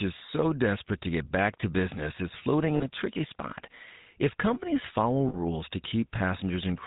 is so desperate to get back to business, is floating in a tricky spot. If companies follow rules to keep passengers and